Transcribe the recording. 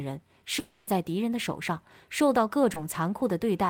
人，是在敌人的手上，受到各种残酷的对待